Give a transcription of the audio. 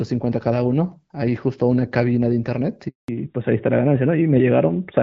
250 cada uno, ahí justo a una cabina de internet y pues ahí está la ganancia, ¿no? Y me llegaron